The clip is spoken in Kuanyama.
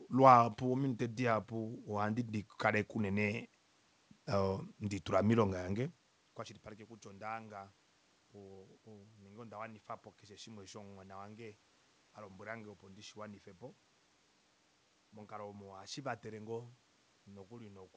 luhapu ominute dihapu ohandi dikaleke unene ndiitula moilonga yange noku kwashilipaleka kutya ondahanga nenge onda wanifapo keshe shimwe shomuhona wange alombwelange opo ndishiwanifepo momukalo oomo ohashivatele nokuli noku